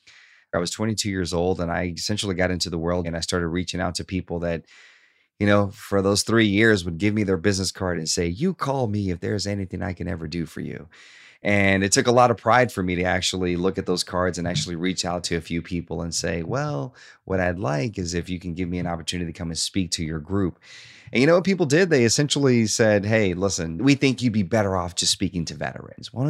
I was 22 years old and I essentially got into the world and I started reaching out to people that you know, for those 3 years would give me their business card and say, "You call me if there's anything I can ever do for you." And it took a lot of pride for me to actually look at those cards and actually reach out to a few people and say, well, what I'd like is if you can give me an opportunity to come and speak to your group. And you know what people did? They essentially said, hey, listen, we think you'd be better off just speaking to veterans. Why